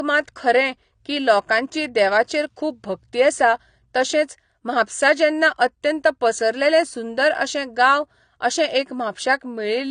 मात खरें की लोकांची देवाचेर खूब भक्ती आसा तशेंच महापसा जेन्ना अत्यंत पसरलेले सुंदर अशें गांव अशें एक म्हापशाक मेळिल्ली